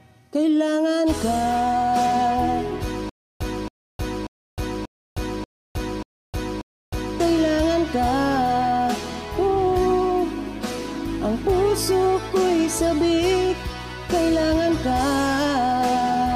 ka Kailangan ka oh, Ang puso ko'y sabik Kailangan ka